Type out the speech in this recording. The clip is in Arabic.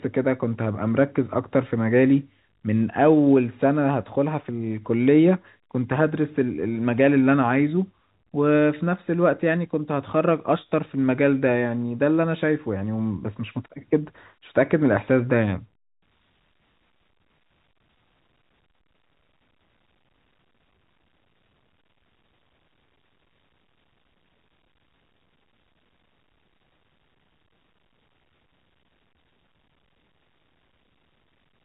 كده كنت هبقى مركز اكتر في مجالي من اول سنة هدخلها في الكلية كنت هدرس ال- المجال اللي انا عايزه وفي نفس الوقت يعني كنت هتخرج اشطر في المجال ده يعني ده اللي انا شايفه يعني وم- بس مش متأكد مش متأكد من الاحساس ده